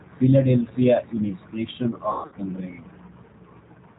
Philadelphia, in a session of Congress.